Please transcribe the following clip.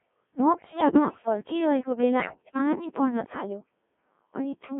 म क्याबमा फर्किरहेको बेला पानी पर्न थाल्यो अनि